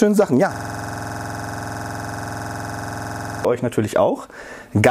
schönen Sachen. Ja, euch natürlich auch.